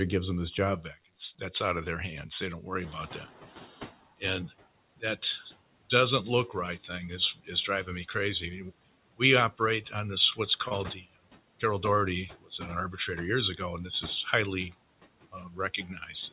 gives them his job back, it's that's out of their hands. They don't worry about that. And that doesn't look right thing is is driving me crazy. We operate on this what's called the uh, Carroll Daugherty was an arbitrator years ago, and this is highly uh, recognized. It's